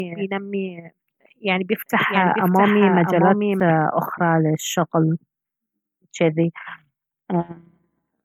وبينمي يعني بيفتح امامي مجالات اخرى للشغل جذي ايه